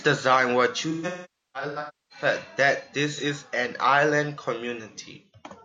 design was chosen to highlight the fact that this is an island community.